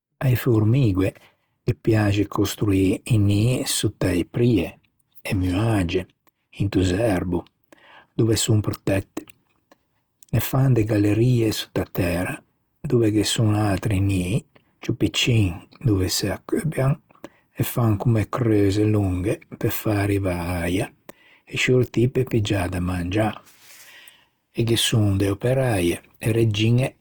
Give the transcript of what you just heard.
A-e formigoe ghe piaxe construî i nii sotta a-e prie, e miage, into zerbo, dove son protette. Fan de gallerie sotta tæra dove ghe son atri nii ciù piccin dove se accobbian e fan comme creuse longhe pe fâ arrivâ äia e sciortî pe piggiâ da mangiâ e ghe son de operäie, e regiñe